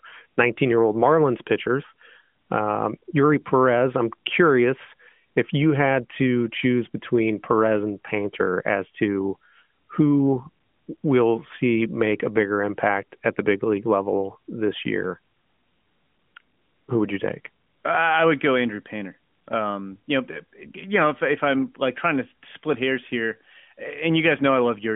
19 year old Marlins pitchers. Um, Eury Perez, I'm curious if you had to choose between Perez and Painter as to who we'll see make a bigger impact at the big league level this year, who would you take? I would go Andrew Painter. Um, you know, you know, if, if I'm like trying to split hairs here, and you guys know I love Eury